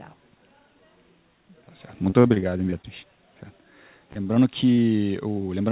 Tá certo. Muito obrigado, hein, Beatriz. Tá lembrando que o, lembrando